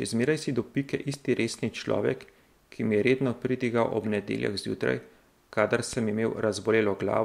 zmeraj si do pike isti resni človek, ki mi je redno pridigal ob nedeljah zjutraj, kadar sem imel razbolelo glavo